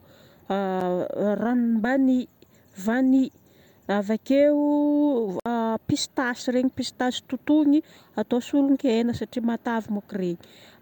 ranom-bani. Avakeo pistache regny, pistache totoigny atao solon-kena satria matavy moko regny.